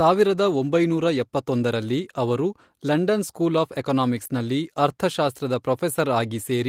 ಸಾವಿರದ ಒಂಬೈನೂರ ಎಪ್ಪತ್ತೊಂದರಲ್ಲಿ, ಅವರು ಲಂಡನ್ ಸ್ಕೂಲ್ ಆಫ್ ಎಕನಾಮಿಕ್ಸ್ ನಲ್ಲಿ ಅರ್ಥಶಾಸ್ತ್ರದ ಪ್ರೊಫೆಸರ್ ಆಗಿ ಸೇರಿ,